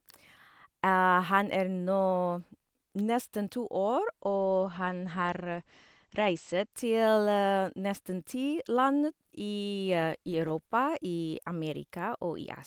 Han er nå nesten to år, og han har reise til nesten ti land i i Europa, i Amerika og i